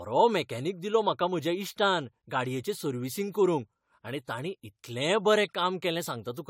बरो मॅकॅनिक दिलो म्हाका म्हज्या इश्टान गाडयेचें सर्विसिंग करूंक, आनी ताणें इतलें बरें काम केलें सांगता तुका.